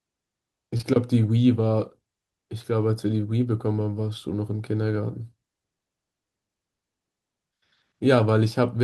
Ich glaube, die Wii war, ich glaube, als wir die Wii bekommen haben, warst du noch im Kindergarten. Ja, weil ich habe, wir